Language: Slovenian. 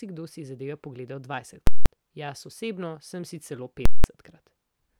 Marsikdo si je zadevo pogledal dvajsetkrat, jaz osebno sem si celo petdesetkrat.